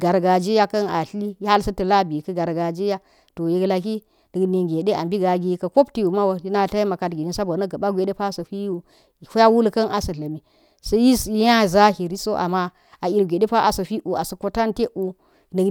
garga jiya kan a tli harfa labi ka̱ gargajiya to yek laki nak nige de a mbiga gi ka kapti wu ma go, yek na taimakat gini sabo nag aba gwe sa hwu, huwawul kan a sa tlami. Sa lis nya za hiri so ama a- ilgwe depa a sahwuk wu a sa kotantek wu na̱k